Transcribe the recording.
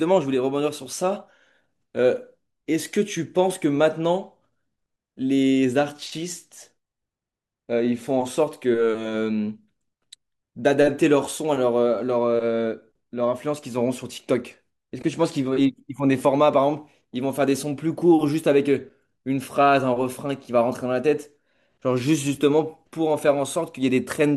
justement, je voulais rebondir sur ça. Euh, est-ce que tu penses que maintenant, les artistes, euh, ils font en sorte que, d'adapter leur son à leur, euh, leur, euh, leur influence qu'ils auront sur TikTok? Est-ce que tu penses qu'ils vont- ils ils font des formats, par exemple, ils vont faire des sons plus courts juste avec euh, une phrase, un refrain qui va rentrer dans la tête? Genre juste justement pour en faire en sorte qu'il y ait des trends